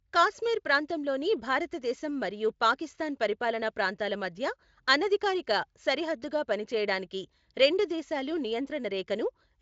కాశ్మీర్ ప్రాంతంలోని భారతదేశం మరియు పాకిస్తాన్ పరిపాలన ప్రాంతాల మధ్య అనధికారిక సరిహద్దుగా పనిచేయడానికి రెండు దేశాలు నియంత్రణ రేఖను,